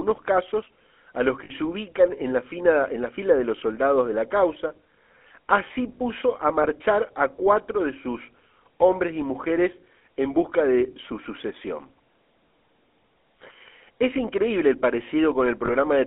casos a los que se ubican en la, en la fila de los soldados de la causa, así puso a marchar a cuatro de sus hombres y mujeres en busca de su sucesión. Es increíble el parecido con el programa de